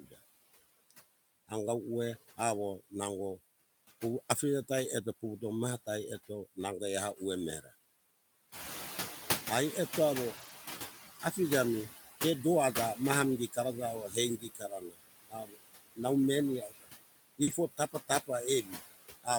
anga uwe awo nango puwo afije tai eto puvuto mata ai eto nango eha uwe mera ai eto awo afija mi ke dua aja mahami karaja awo hengi karana awo nau meni aja ifo tapa - tapa evi awo